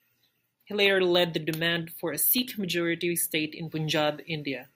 He later led their demand for a Sikh-majority state in Punjab, India.